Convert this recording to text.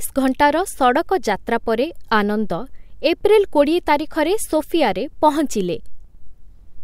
ଘଣ୍ଟାର ସଡ଼କ ଯାତ୍ରା ପରେ ଆନନ୍ଦ ଏପ୍ରିଲ୍‌ କୋଡ଼ିଏ ତାରିଖରେ ସୋଫିଆରେ ପହଞ୍ଚିଲେ ।